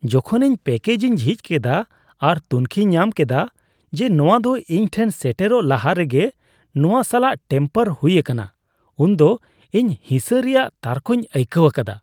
ᱡᱚᱠᱷᱚᱱ ᱤᱧ ᱯᱮᱠᱮᱡᱽ ᱤᱧ ᱡᱷᱤᱡ ᱠᱮᱫᱟ ᱟᱨ ᱛᱩᱱᱠᱷᱤ ᱧᱟᱢ ᱠᱮᱫᱟ ᱡᱮ ᱱᱚᱶᱟ ᱫᱚ ᱤᱧ ᱴᱷᱮᱱ ᱥᱮᱴᱮᱨᱚᱜ ᱞᱟᱦᱟ ᱨᱮᱜᱮ ᱱᱚᱶᱟ ᱥᱟᱞᱟᱜ ᱴᱮᱢᱯᱟᱨ ᱦᱩᱭ ᱟᱠᱟᱱᱟ ᱩᱱᱫᱚ ᱤᱧ ᱦᱤᱥᱟᱹ ᱨᱮᱭᱟᱜ ᱛᱟᱨᱠᱳᱧ ᱟᱹᱭᱠᱟᱹᱣ ᱟᱠᱟᱫᱟ ᱾